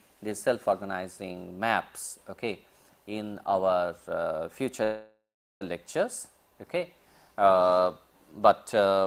the self-organizing maps okay, in our uh, future lectures. Okay. Uh, but uh,